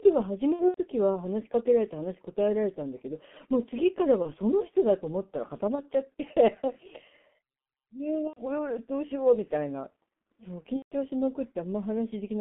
は初めの時は話しかけられて話し答えられたんだけど、もう次からはその人だと思ったら固まちゃって、もこれどうしようみたいな。そう、緊張しまくってあんま話できな